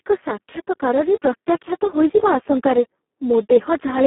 ଏକ ସାକ୍ଷାତକାରରେ ପ୍ରତ୍ୟାଖ୍ୟାତ ହୋଇଯିବା ଆଶଙ୍କାରେ ମୋ ଦେହ